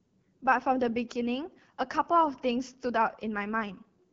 but from the beginning a couple of things stood out in my mind